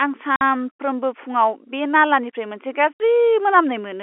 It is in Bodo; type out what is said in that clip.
आं सानफ्रोमबो फुंआव बे नालानिफ्राय मोनसे गाज्रि मोनामनाय मोनो।